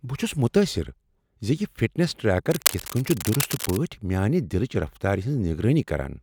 بہٕ چُھس متٲثر زِ یہ فٹنس ٹریکر کتھ کٔنہِ چُھ درست پٲٹھۍ میانِہ دلٕچ رفتارِ ہٕنز نگرٲنی کران۔